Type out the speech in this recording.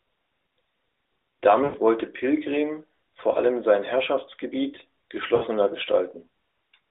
Damit wollte Pilgrim vor allem sein Herrschaftsgebiet geschlossener gestalten.